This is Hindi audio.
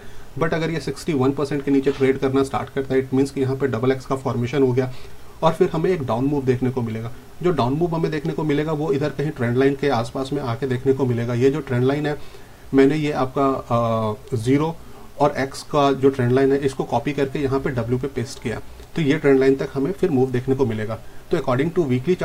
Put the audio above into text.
बट अगर ये 61 परसेंट के नीचे ट्रेड करना स्टार्ट करता है इट मीन्स कि यहाँ पे डबल एक्स का फॉर्मेशन हो गया और फिर हमें एक डाउन मूव देखने को मिलेगा जो डाउन मूव हमें देखने को मिलेगा वो इधर कहीं ट्रेंड लाइन के आसपास में आके देखने को मिलेगा ये जो ट्रेंड लाइन है मैंने ये आपका ज़ीरो और एक्स का जो ट्रेंड लाइन है इसको कॉपी करके यहाँ पे डब्ल्यू पे पेस्ट किया तो ये ट्रेंड लाइन तक हमें फिर मूव देखने को मिलेगा तो अकॉर्डिंग टू वीकली